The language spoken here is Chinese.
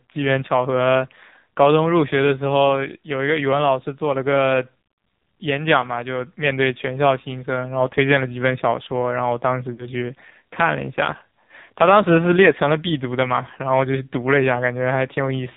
机缘巧合，高中入学的时候有一个语文老师做了个演讲嘛，就面对全校新生，然后推荐了几本小说，然后我当时去看了一下，他当时是列成了必读的嘛，然后我就去读了一下，感觉还挺有意思